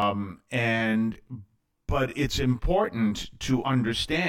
Um, and but it's important to understand